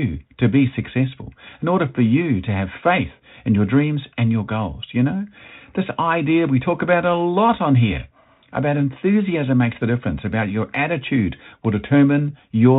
to be successful, in order for you to have faith in your dreams and your goals. You know, this idea we talk about a lot on here about enthusiasm makes the difference, about your attitude will determine your